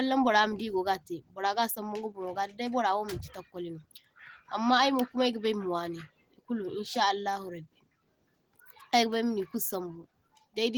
fallaŋ bara madi igoga te bara ga sambu inga banwo ga da dai bara manchi takkwali no, amma aiwo kuma ai gabai ma wani kulu in sha Allahu rabbi, aigabai mani kulu sambu, daidi